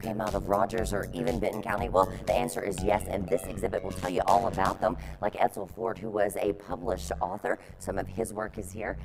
came out of Rogers or even Benton County? Well, the answer is yes, and this exhibit will tell you all about them, like Etzel Ford, who was a published author. Some of his work is here.